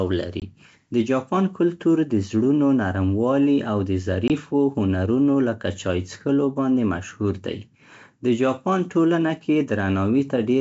لري. د جاپان کلتور د زړونو نرموالي او د ظریفو هنرونو لکه چای څښلو باندې مشهور دی. د جاپان ټولنه کې درناوي ته ډېر